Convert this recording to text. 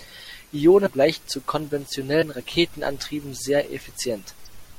Ionenantriebe Vergleich zu konventionellen Raketentriebwerken sehr effizient.